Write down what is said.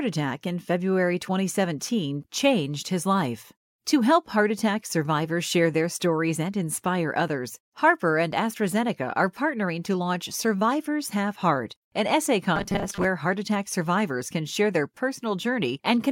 attack in February 2017 changed his life. To help heart attack survivors share their stories and inspire others, Harper and AstraZeneca are partnering to launch Survivors Have Heart, an essay contest where heart attack survivors can share their personal journey and